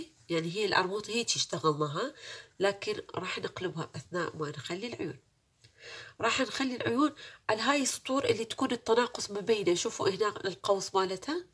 يعني هي الأرموطة هي اشتغلناها لكن راح نقلبها أثناء ما نخلي العيون راح نخلي العيون على هاي السطور اللي تكون التناقص ما بينه شوفوا هنا القوس مالتها